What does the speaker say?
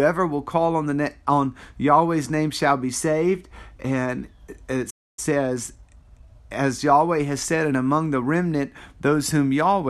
whoever will call on the na- on Yahweh's name shall be saved and it says as Yahweh has said and among the remnant those whom Yahweh